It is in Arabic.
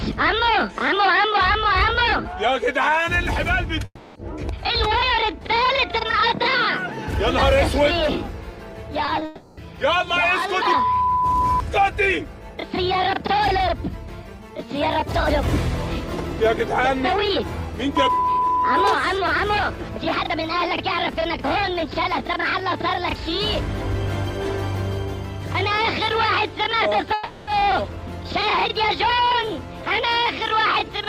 عمو عمو عمو عمو عمو يا جدعان الحبال بتفك الواير التالت انقطع يا نهار اسود يا الله يا الله حقتي السيارة بتقلب السيارة بتقلب يا جدعان مين جاب عمو عمو عمو في حدا من اهلك يعرف انك هون من شلة سمح الله صار لك شيء انا اخر واحد سمعت صوته شاهد يا جون انا اخر واحد